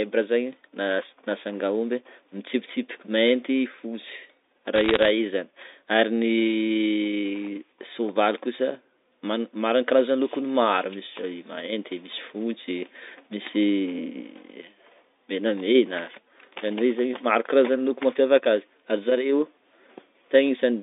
zèbre zegny na sangaomby, mitsipitsipika mainty fotsy rayé-rayé zany ary ny sovaly kosa mana- managna karazana lokony maro misy mainty misy fotsy misy menamena zany hoe zegny maro karazany loko mampiavaka azy ary zareo tegna anisan'ny